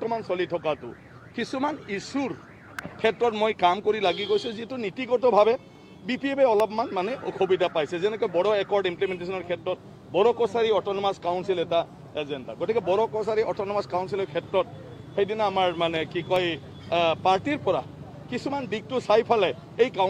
বৰ্তমান চলি থকাটো কিছুমান ইছ্যুৰ ক্ষেত্ৰত মই কাম কৰি লাগি গৈছোঁ যিটো নীতিগতভাৱে বি পি এফে অলপমান মানে অসুবিধা পাইছে যেনেকৈ বড়ো একৰ্ড ইমপ্লিমেণ্টেশ্যনৰ ক্ষেত্ৰত বড়ো কছাৰী অট'নমাছ কাউন্সিল এটা এজেণ্ডা গতিকে বড়ো কছাৰী অট'নমাছ কাউন্সিলৰ ক্ষেত্ৰত সেইদিনা আমাৰ মানে কি কয় পাৰ্টিৰ পৰা কিছুমান দিকটো চাই ফালে এই